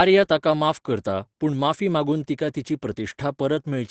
आर्या ताका माफ करता, पूण माफी मागून तिका तिची प्रतिश्ठा परत मेळची